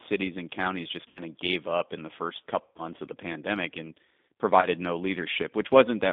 cities and counties just of gave up in the first couple months of the pandemic and provided no leadership, which wasn't that